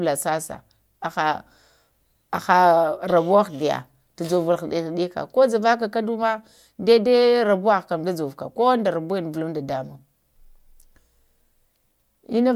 uftafa sata, haha rabwa əhdiya ta jovulo haɗə-haɗaka ko javaka kədu ma dai-dai rabuwa gha dayo vuka buguŋda vuluwaɗa dadamuŋm. Ina